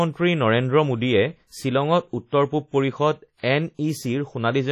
নৰেন্দ্ৰ মোদীয়ে শ্বিলঙত উত্তৰ পূব পৰিষদ এনইচি ৰ সোণালী